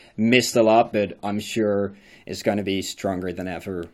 missed a lot, but I'm sure is going to be stronger than ever